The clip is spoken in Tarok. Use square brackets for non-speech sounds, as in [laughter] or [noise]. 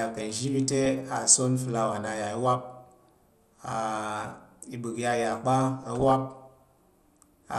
ka̱ nzhi mi te a sunflower na ya i wap [hesitation] i ɓək ya ya kpa i wap [hesitation]